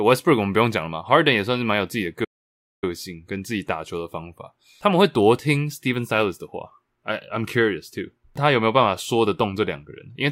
Westbrook 我们不用讲了嘛，Harden 也算是蛮有自己的个性跟自己打球的方法，他们会多听 s t e v e n Silas 的话，I I'm curious too，他有没有办法说得动这两个人，因为